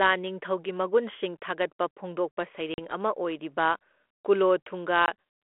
ꯅꯤꯡꯊꯧꯒꯤ ꯃꯒꯨꯟꯁꯤꯡ ꯊꯥꯒꯠꯄ ꯐꯣꯡꯗꯣꯛꯄ ꯁꯩꯔꯦꯡ ꯑꯃ ꯑꯣꯏꯔꯤꯕ ꯀꯨꯂꯣꯊꯨꯡꯒ